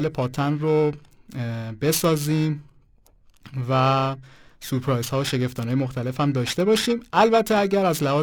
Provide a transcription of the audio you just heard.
پاتن رو بسازیم و سورپرایز ها و شگفتانه مختلف هم داشته باشیم البته اگر از لحاظ